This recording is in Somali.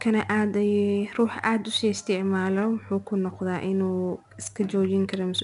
dadkana aas ayee ruux aad usiisticmalayo muxu kunoqda inuu iskajoijini karini mise